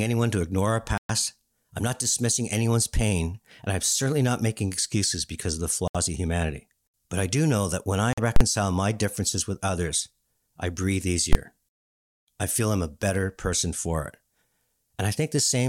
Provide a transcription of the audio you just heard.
anyone to ignore our past. I'm not dismissing anyone's pain, and I'm certainly not making excuses because of the flaws of humanity. But I do know that when I reconcile my differences with others, I breathe easier. I feel I'm a better person for it. And I think the same